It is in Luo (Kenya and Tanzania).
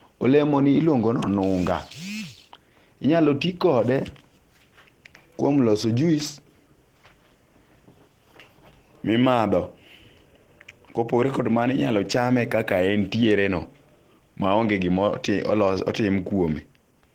Olemo ni iluongo nonunga, inyalo tii kode kuom loso juis mimadho. Kopogore kod mano inyalo chame kaka entiere no ma onge gima olo otim kuome.